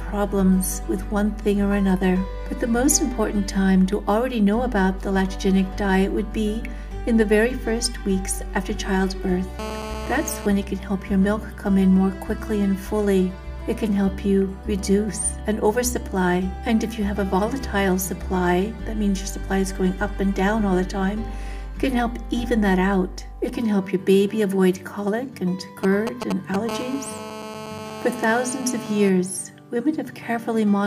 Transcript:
problems with one thing or another. But the most important time to already know about the lactogenic diet would be in the very first weeks after childbirth. That's when it can help your milk come in more quickly and fully. It can help you reduce an oversupply. And if you have a volatile supply, that means your supply is going up and down all the time, it can help even that out. It can help your baby avoid colic and GERD and allergies. For thousands of years, women have carefully